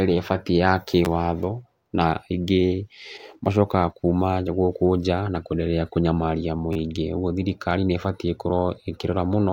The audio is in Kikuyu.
ĩrĩa ĩbatiĩ ya kĩwatho, na aingĩ macokaga kuma gũkũ nja na kũenderea kũnyamaria mũingĩ. Ũguo thirikari nĩ ĩbatiĩ ĩkorwo ĩkĩrora mũno